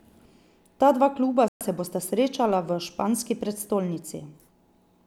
Ta dva kluba se bosta srečala v španski prestolnici.